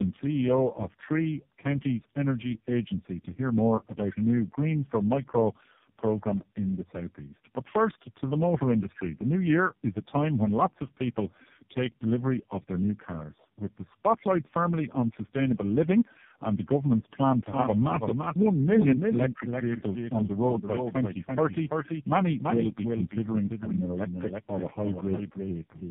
CEO of Three Counties Energy Agency, to hear more about a new Green for Micro programme in the southeast. But first, to the motor industry. The new year is a time when lots of people take delivery of their new cars. With the spotlight firmly on sustainable living and the government's plan to have a massive 1 million electric vehicles on the road by 2030, many will be considering an electric or a hybrid vehicle.